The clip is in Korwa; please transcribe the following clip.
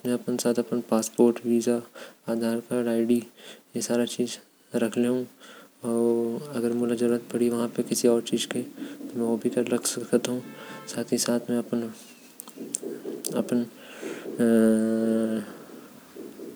जैसे कि passport visa अउ मोर आधार कार्ड। संगे अपन वॉलेट अउ कपड़ा रखे से